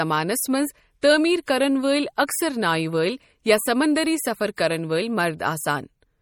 زمانَس منٛز تٲمیر کرَن وٲلۍ اکثر نایہِ وٲلۍ یا سَمنٛدری سفر کرَنَ وٲلۍ مرد آسان۔